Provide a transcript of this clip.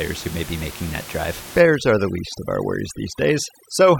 players who may be making that drive. Bears are the least of our worries these days, so